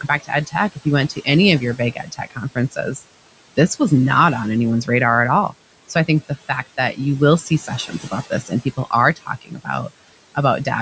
go back to ed tech, if you went to any of your big ed tech conferences, this was not on anyone's radar at all. So I think the fact that you will see sessions about this and people are talking about about data